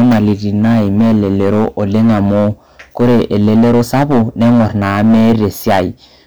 inyamalitin naimaa elelero oleng' amu kore elelero sapuk neng'orr naa meeta esiai,